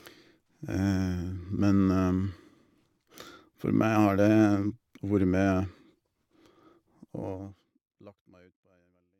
Men for meg har det vore med og lagt meg ut på ei veldig